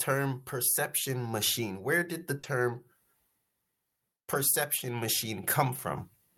term perception machine? Where did the term perception machine come from?